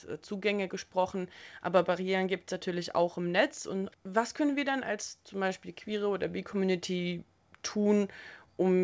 äh, Zugänge gesprochen. Aber Barrieren gibt es natürlich auch im Netz. Und was können wir dann als zum Beispiel queere oder Bi-Community tun, um